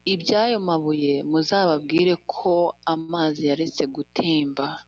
iby’ayo mabuye muzababwire ko amazi yaretse gutemba